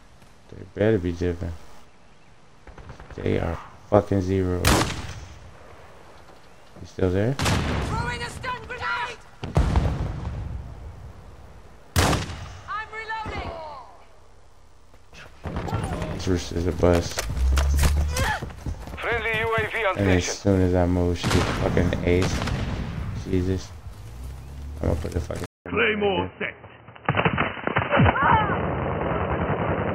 They better be zipping. They are fucking zero. You still there? Throwing a stun grenade! This is a bust and as soon as I move, she gets fucking ace. Jesus. I'm gonna put the fucking claymore set.